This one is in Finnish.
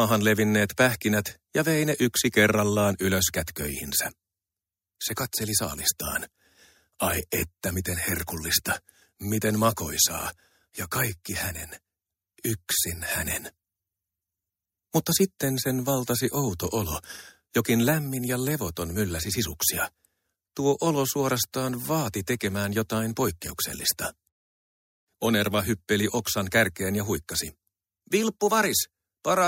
maahan levinneet pähkinät ja vei ne yksi kerrallaan ylös kätköihinsä. Se katseli saalistaan. Ai että miten herkullista, miten makoisaa, ja kaikki hänen, yksin hänen. Mutta sitten sen valtasi outo olo. Jokin lämmin ja levoton mylläsi sisuksia. Tuo olo suorastaan vaati tekemään jotain poikkeuksellista. Onerva hyppeli oksan kärkeen ja huikkasi. Vilppu varis, parahin